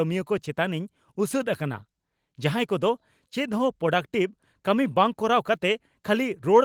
ᱠᱟᱹᱢᱤᱭᱟᱹ ᱠᱚ ᱪᱮᱛᱟᱱᱤᱧ ᱩᱥᱟᱹᱫ ᱟᱠᱟᱱᱟ, ᱡᱟᱦᱟᱸᱭ ᱠᱚᱫᱚ ᱪᱮᱫᱦᱚᱸ ᱯᱨᱳᱰᱟᱠᱴᱤᱵᱷ ᱠᱟᱹᱢᱤ ᱵᱟᱝ ᱠᱚᱨᱟᱣ ᱠᱟᱛᱮ ᱠᱷᱟᱹᱞᱤ ᱨᱚᱲ